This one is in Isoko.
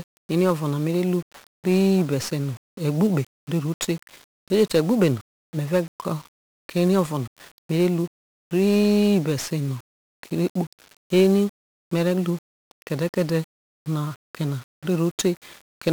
ere ovona me re ru ri besino ogbaukpe no ribesino oke ore kpo ere me re lu besino oke ore kpo oke